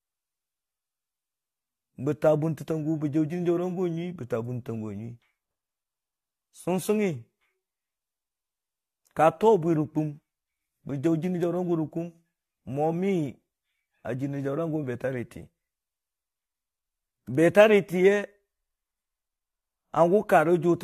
bə ta bʊntə ta gʊ bə jaʊ jɨnii jaʊrang gʊ a nyui bə ta bʊntə ta gʊ a nyui. Sɨngnsɨngngi ka too bwi rə kʊm bə jaʊ jɨnii jaurang gʊ nən kuum, mwani a jɨnii jaʊrang gʊ n'beta riiti, beta riiti ye hangʊ ka rə jutə